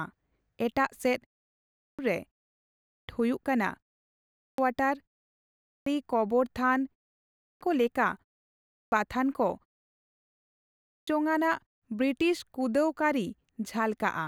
ᱮᱴᱟᱜ ᱥᱮᱫ ᱨᱮ ᱦᱩᱭᱩᱜ ᱠᱟᱱᱟ, ᱠᱳᱣᱟᱴᱟᱨ, ᱠᱚᱵᱚᱨ ᱛᱷᱟᱱ ᱞᱮᱠᱟ ᱵᱟᱛᱷᱟᱱ ᱠᱚ ᱧᱮᱞᱡᱚᱝᱟᱱ ᱵᱨᱤᱴᱤᱥ ᱠᱩᱸᱫᱟᱹᱣ ᱠᱟᱹᱨᱤ ᱡᱷᱟᱞᱠᱟᱜᱼᱟ ᱾